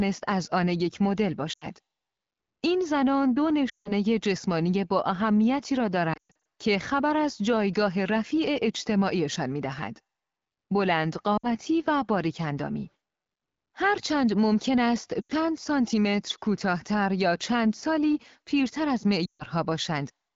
از آن یک مدل باشد. این زنان دو نشانه جسمانی با اهمیتی را دارند که خبر از جایگاه رفیع اجتماعیشان می دهد. بلند قامتی و باریکندامی. هرچند ممکن است چند سانتیمتر کوتاهتر یا چند سالی پیرتر از معیارها باشند